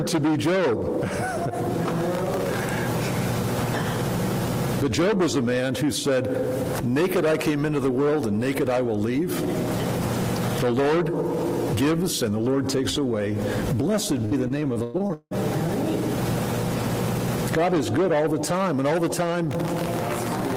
to be Job? But Job was a man who said, Naked I came into the world, and naked I will leave. The Lord gives, and the Lord takes away. Blessed be the name of the Lord. God is good all the time, and all the time.